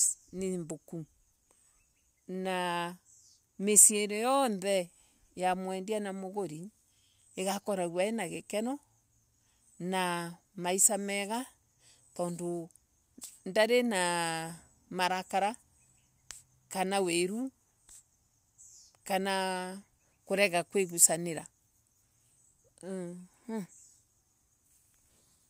in mbuku. Na miairi yothe igakoragwa ina gikeno na maisha meya tondu ndari na marakara kana wiro mmh